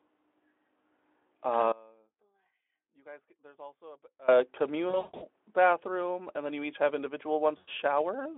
Oh, uh, a, communal bathroom, and then you each have individual ones showers.